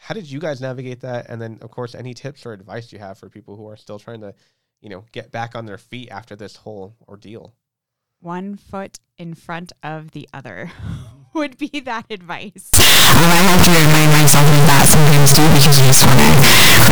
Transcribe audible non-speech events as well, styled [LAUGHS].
how did you guys navigate that? And then, of course, any tips or advice you have for people who are still trying to, you know, get back on their feet after this whole ordeal? One foot in front of the other. [LAUGHS] [LAUGHS] would be that advice. Um, I have to remind myself of that sometimes too, because you just want to